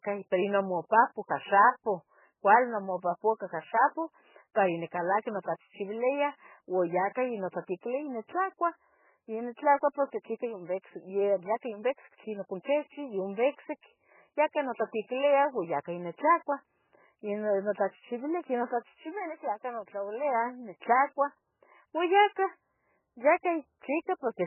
yonmopahpoc ica xapoh cuali nomopahpocac ica xapoh pa yanicalaqui notlachichiuiliah uon ya cah, ya notiquilia ya nitlacua. Ya nitlacua porque tleca yovictzic tlen noconchihchiu, yovictzic yaca notlatequilia uan yacah notlalia nitlacuah. Yonotlachihchivilic, yonotlachihchivilic yacah notlaolia, nitlacuah uo yacah. Yaca tleca porque